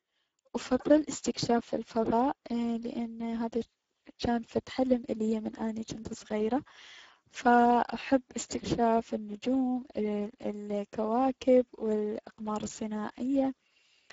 افضل استكشاف الفضاء لأن هذا جان فد حلم اليا من اني و جنت صغيرة، فأحب استكشاف النجوم، الكواكب، الأقمار الصناعية